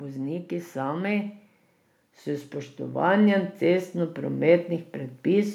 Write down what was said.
vozniki sami, s spoštovanjem cestnoprometnih predpisov